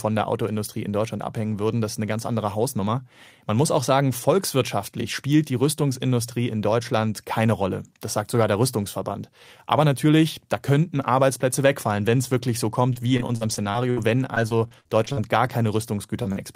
von der Autoindustrie in Deutschland abhängen würden. Das ist eine ganz andere Hausnummer. Man muss auch sagen, volkswirtschaftlich spielt die Rüstungsindustrie in Deutschland keine Rolle. Das sagt sogar der Rüstungsverband. Aber natürlich, da könnten Arbeitsplätze wegfallen, wenn es wirklich so kommt wie in unserem Szenario, wenn also Deutschland gar keine Rüstungsgüter mehr